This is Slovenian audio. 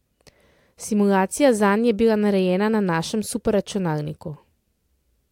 Simulacija zanj je bila narejena na našem superračunalniku.